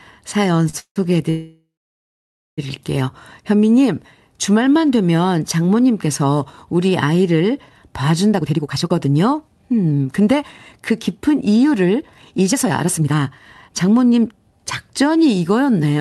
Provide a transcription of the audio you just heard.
사연 소개해 드릴게요. 현미님, 주말만 되면 장모님께서 우리 아이를 봐준다고 데리고 가셨거든요. 음, 근데 그 깊은 이유를 이제서야 알았습니다. 장모님 작전이 이거였네요.